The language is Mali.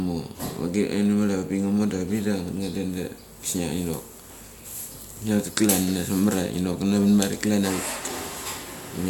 mo. Ma gia animal avabik nga mo da avabik da ngeth nga dun da gisnia chinicnok ngiat klan. Ambes mamar a chana chok nga na vun marik klan navik.